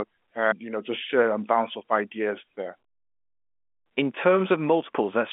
you know, just share and bounce off ideas there. In terms of multiples, let's